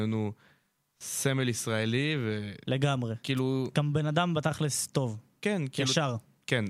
הוא סמל ישראלי, ו... לגמרי. כאילו... גם בן אדם בתכלס טוב. כן, כאילו... ישר. כן,